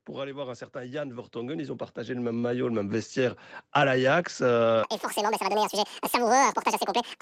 pour aller voir un certain Jan Vertonghen. Ils ont partagé le même maillot, le même vestiaire à l'Ajax. Euh, et forcément, ben, ça va donner un sujet euh, savoureux, un reportage assez complet